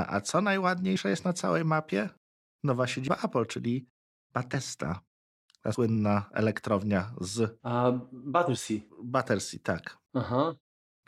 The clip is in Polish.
a co najładniejsze jest na całej mapie? Nowa siedziba Apple, czyli Batesta, ta słynna elektrownia z... A, Battersea. Battersea, tak. Aha.